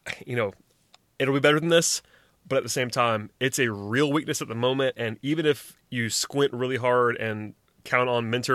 you know, it'll be better than this but at the same time, it's a real weakness at the moment. And even if you squint really hard and count on Minter,